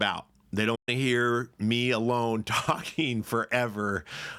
about. They don't to hear me alone talking forever